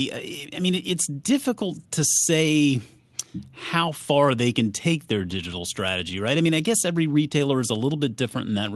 I mean, it's difficult to say how far they can take their digital strategy, right? I mean, I guess every retailer is a little bit different in that